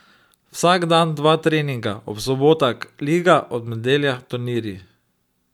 Vsak dan dva treninga, ob sobotah liga, ob nedeljah turnirji.